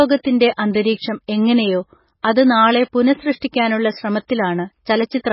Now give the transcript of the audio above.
യോഗത്തിൻറെ അന്തരീക്ഷം എങ്ങനെയോ അത് നാളെ പുനഃസൃഷ്ടിക്കാനുള്ള ശ്രമത്തിലാണ് ചലച്ചിത്രകാരൻ